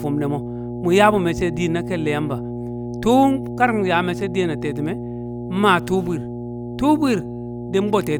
fu̱m ne̱ mo, min yaa bu me̱cce̱l diin na ke̱lle̱ yamba. tuun nkaring yaa me̱cce̱l diyen a te̱ti̱me̱, nma tuu bwi̱i̱r, tuu bwi̱i̱r din bo